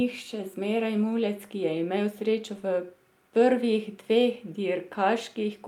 še zmeraj mulec, ki je imel srečo v prvih dveh dirkaških